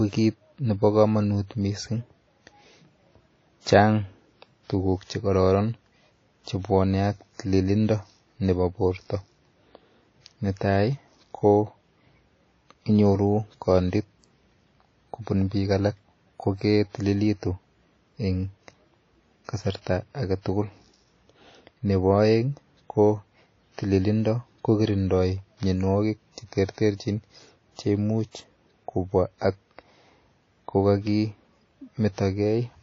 kit nepo komonut mising. Chang tuguk chekororon chebwone ak tililindo nepo porto, netai ko inyoru kondit kobun biik alak koketililitu eng kasarta aketugul. Nepo oeng ko tililindo kokirindoi mienwokik cheterterchin cheimuch kobwa ak kokakimetogei